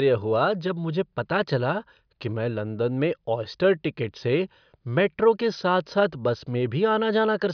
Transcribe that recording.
हुआ जब मुझे पता चला कि मैं लंदन में ऑयस्टर टिकट से मेट्रो के साथ साथ बस में भी आना जाना कर